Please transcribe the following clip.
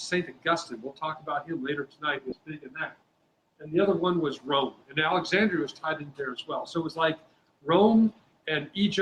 Saint Augustine. We'll talk about him later tonight. Was big in that. And the other one was Rome, and Alexandria was tied in there as well. So it was like Rome and Egypt